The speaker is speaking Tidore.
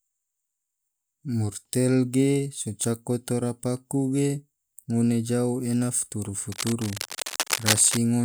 Murtel ge so cako tora paku ge ngone jau ena futuru-futuru rasi